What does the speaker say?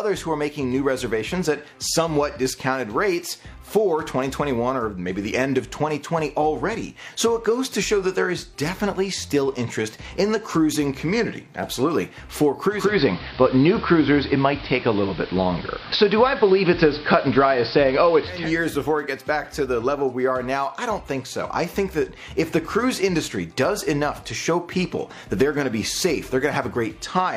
others who are making new reservations at somewhat discounted rates for 2021 or maybe the end of 2020 already. So it goes to show that there is definitely still interest in the cruising community, absolutely, for cruising, but new cruisers, it might take a little bit longer. So do I believe it's as cut and dry as saying, oh, it's 10 years before it gets back to the level we are now? I don't think so. I think that if the cruise industry does enough to show people that they're gonna be safe, they're gonna have a great time,